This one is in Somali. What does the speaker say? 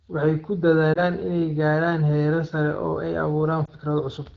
waxay ku dadaalaan inay gaaraan heerar sare oo ay abuuraan fikrado cusub.